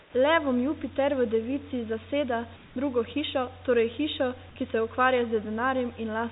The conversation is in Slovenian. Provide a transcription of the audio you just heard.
Levom Jupiter v devici zaseda drugo hišo, torej hišo, ki se ukvarja z denarjem in